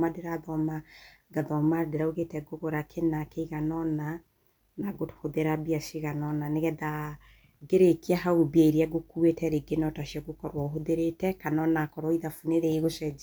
ndĩrathoma, ngathoma ndĩraugĩte ngũgũra kĩna kĩigana ũna na ngũhũthĩra mbia cigana ũna nĩgetha ngĩrĩkia hau mbia iria ngũkuĩte rĩngĩ no tacio ngũkorwo hũthĩrĩte kana onakorwo ithabu nĩ rĩgũcenjia